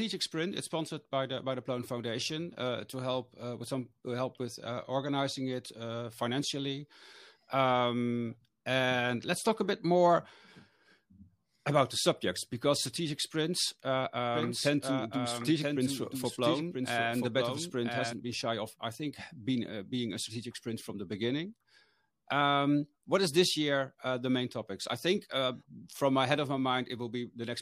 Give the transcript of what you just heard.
sprint. It's sponsored by the by the Plone Foundation uh, to help uh, with some help with uh, organizing it uh, financially. Um, and let's talk a bit more about the subjects because strategic sprints uh, um, tend to do strategic sprints for, for Plone, and the bet of a sprint hasn't been shy of, I think, being uh, being a strategic sprint from the beginning. Um, what is this year uh, the main topics? I think uh, from my head of my mind, it will be the next